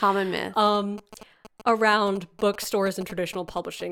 common myth. Um around bookstores and traditional publishing.